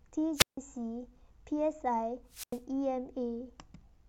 T C P S I E M A